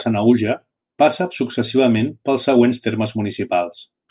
Sanaüja passa successivament pels següents termes municipals.